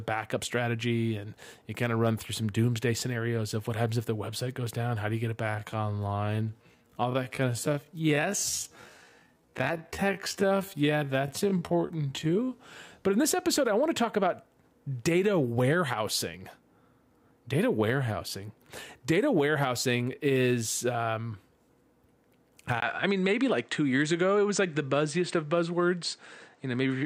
backup strategy, and you kind of run through some doomsday scenarios of what happens if the website goes down, how do you get it back online, all that kind of stuff. Yes that tech stuff, yeah, that's important too. But in this episode, I want to talk about data warehousing. Data warehousing. Data warehousing is, um, uh, I mean, maybe like two years ago, it was like the buzziest of buzzwords. You know, maybe for like the last, I don't know, five years. Right now, I would say it's like